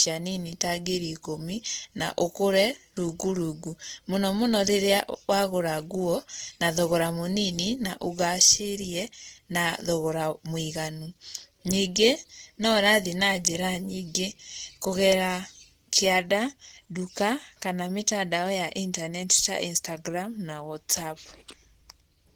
nini ta ngiri ikũmi na ũgũre rungurungu, mũno mũno rĩrĩa wagũra nguo na thogora mũnini na ũgacĩrie, na thogora mũiganu. Ningĩ no ũrathiĩ na njĩra nyingĩ kũgerera kĩanda, nduka kana mĩtandao ya intaneti ta Instagram na Whatsapp.